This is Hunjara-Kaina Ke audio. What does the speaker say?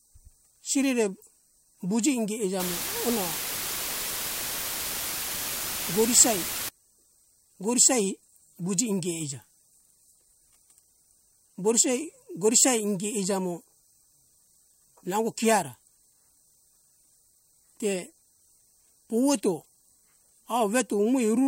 sirere buji inge eija mo ona godisae godisae buji inge eija godisae godisae ingi eija mo nango keara te pouweto awo veto umo eruru